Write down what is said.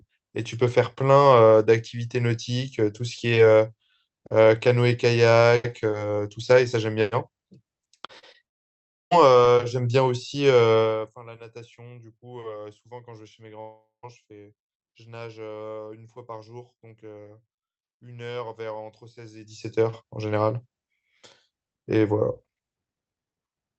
et tu peux faire plein euh, d'activités nautiques, euh, tout ce qui est euh, euh, canoë-kayak, euh, tout ça, et ça, j'aime bien. euh, j'aime bien aussi euh, enfin, la natation. Du coup, euh, souvent, quand je vais chez mes je fais, je nage euh, une fois par jour, donc euh, une heure vers entre 16 et 17 heures en général. Et voilà.